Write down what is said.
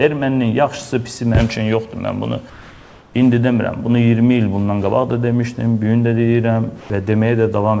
Erməninin yaxşısı, pisi mənim üçün yoxdur. Mən bunu indi demirəm. Bunu 20 il bundan qabaq da demişdim, bu gün də deyirəm və deməyə də davam